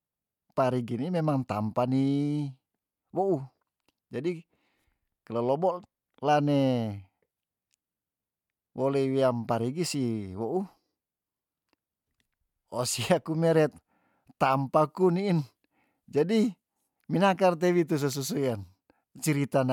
parigi nii memang tampa ni wou jadi kelo loboolt lane olei wiam parigi si weu oh sia kumeret taampa ku niin jadi minakar te witu sesusuian cirita na